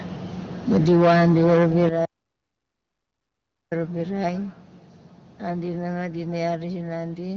ma di wan di varavirai varaviraiang nandi nanga dina yari zinandi